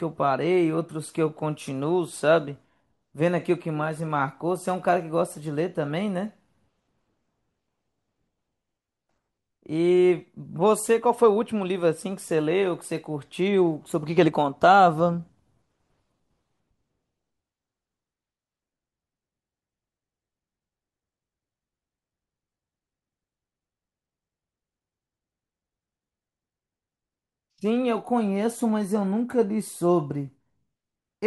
eu parei, outros que eu continuo, sabe? Vendo aqui o que mais me marcou. Você é um cara que gosta de ler também, né? E você, qual foi o último livro assim que você leu, que você curtiu, sobre o que que ele contava? Sim, eu conheço, mas eu nunca li sobre. Eu-